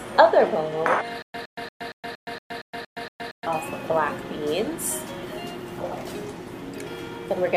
other bowl, of black beans. Then we're